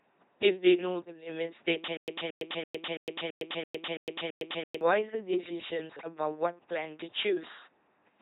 if they know the limits they can wiser decisions about what plan to choose